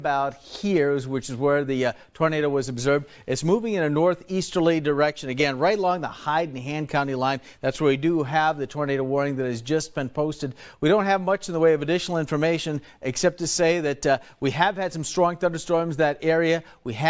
about here, which is where the uh, tornado was observed. It's moving in a northeasterly direction. Again, right along the Hyde and Hand County line. That's where we do have the tornado warning that has just been posted. We don't have much in the way of additional information except to say say that uh, we have had some strong thunderstorms that area. We have